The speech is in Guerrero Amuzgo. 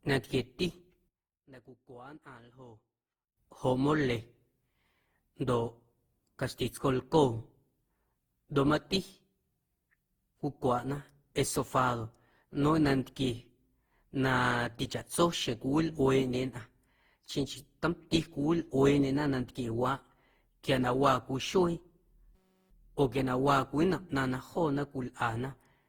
Nantquieti na cwiwaꞌ nnꞌaⁿ ljoo joꞌ mole ndoꞌ caxti tscolcoo ndoꞌ mati cwicwaꞌna esofado nmeiⁿꞌ nantquie na tichaꞌtso xjeⁿ cwiwilꞌueeꞌndye nnꞌaⁿ xjeⁿ nchii tomti cwiwilꞌueeꞌndyena nantquiewaaꞌ quia na waa cwii xuee oo quia na waa cwii nnom na joona cwilꞌana